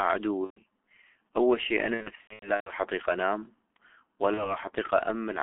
عدوي، اول شي انا نفسيا لا غاح اطيق انام، ولا غاح اطيق أأمن